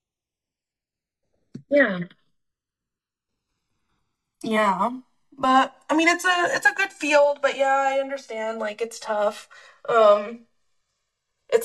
Yeah. Yeah. But I mean it's a it's a good field, but yeah, I understand like it's tough. Um it's